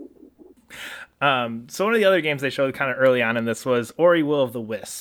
Um, so one of the other games they showed kind of early on in this was Ori Will of the Wisps,